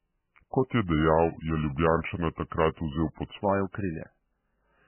Kot je dejal, je Ljubljančana takrat vzel pod svoje okrilje: